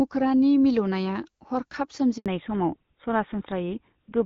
मुखड़ानि मिलौनाया हरखाब सोरजिनाय समाव सरासनस्रायै